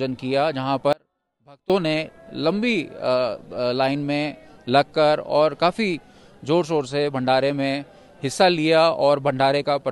किया जहाँ पर भक्तों ने लंबी लाइन में लगकर और काफ़ी ज़ोर शोर से भंडारे में हिस्सा लिया और भंडारे का